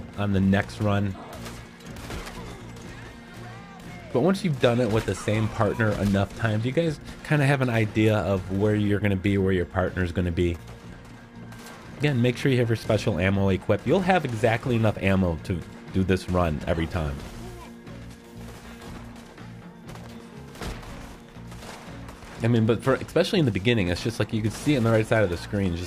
on the next run. But once you've done it with the same partner enough times, you guys kind of have an idea of where you're going to be, where your partner's going to be. Again, make sure you have your special ammo equipped. You'll have exactly enough ammo to do this run every time. I mean, but for especially in the beginning, it's just like you can see on the right side of the screen, just